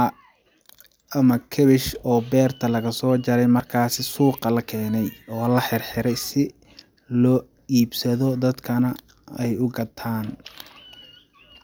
ama kabach oo beerta laga soo jare markaasi suuqa lakeene, oo laxirxire si loo iibsado dadka a aay ugataan.